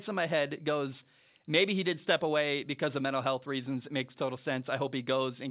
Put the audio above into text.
in my head goes, maybe he did step away because of mental health reasons. It makes total sense. I hope he goes and